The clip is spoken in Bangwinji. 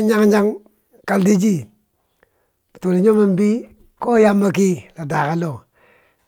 yagjag kaltichi bituli cho yombo bee koyambo ki la daken lo,